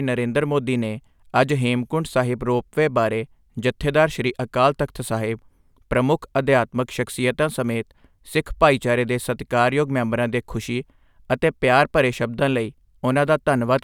ਨਰਿੰਦਰ ਮੋਦੀ ਨੇ ਅੱਜ ਹੇਮਕੁੰਡ ਸਾਹਿਬ ਰੋਪਵੇਅ ਬਾਰੇ ਜਥੇਦਾਰ ਸ੍ਰੀ ਅਕਾਲ ਤਖ਼ਤ ਸਾਹਿਬ, ਪ੍ਰਮੁੱਖ ਅਧਿਆਤਮਿਕ ਸ਼ਖ਼ਸੀਅਤਾਂ ਸਮੇਤ ਸਿੱਖ ਭਾਈਚਾਰੇ ਦੇ ਸਤਿਕਾਰਯੋਗ ਮੈਂਬਰਾਂ ਦੇ ਖੁਸ਼ੀ ਅਤੇ ਪਿਆਰ ਭਰੇ ਸ਼ਬਦਾਂ ਲਈ ਉਨ੍ਹਾਂ ਦਾ ਧੰਨਵਾਦ